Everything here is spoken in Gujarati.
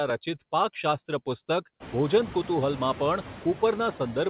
રચિત પાકશાસ્ત્ર પુસ્તક ભોજન કુતુહલમાં પણ ઉપરના સંદર્ભનો